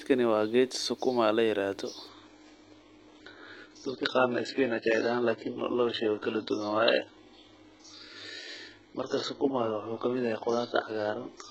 Geedkani waa geed sukuma laairadho dadka qaar na spinach aay dahaan lakini waa lawasheeyo oo kaladuwan waaye marka sukuma wuxuu kamid yaah qudharta caqaran